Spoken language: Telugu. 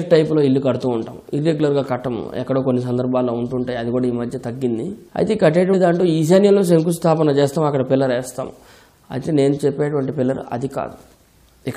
టైప్లో ఇల్లు కడుతూ ఉంటాం ఇర్రెగ్యులర్గా కట్టము ఎక్కడో కొన్ని సందర్భాల్లో ఉంటుంటాయి అది కూడా ఈ మధ్య తగ్గింది అయితే కట్టేటువంటి దాంట్లో ఈశాన్యంలో శంకుస్థాపన చేస్తాం అక్కడ పిల్లర్ వేస్తాము అయితే నేను చెప్పేటువంటి పిల్లర్ అది కాదు